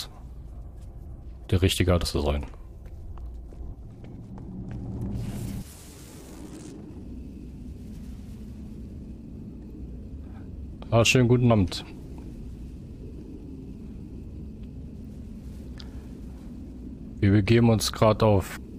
die richtige Adresse sein. Ah, schönen guten Abend. Wir begeben uns gerade auf